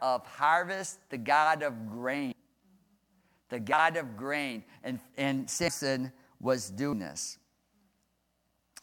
of harvest, the god of grain. The god of grain. And, and Samson was doing this.